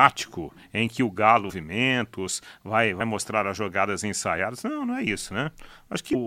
tático em que o Galo movimentos, vai, vai mostrar as jogadas ensaiadas. Não, não é isso, né? Acho que o,